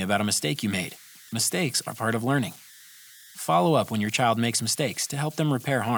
about a mistake you made. Mistakes are part of learning. Follow up when your child makes mistakes to help them repair harm.